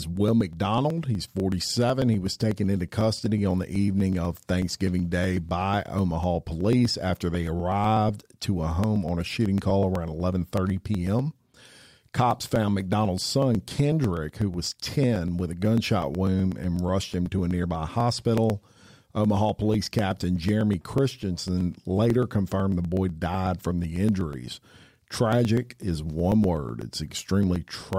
Will McDonald. He's 47. He was taken into custody on the evening of Thanksgiving Day by Omaha police after they arrived to a home on a shooting call around 11:30 p.m. Cops found McDonald's son Kendrick, who was 10, with a gunshot wound and rushed him to a nearby hospital. Omaha Police Captain Jeremy Christensen later confirmed the boy died from the injuries. Tragic is one word. It's extremely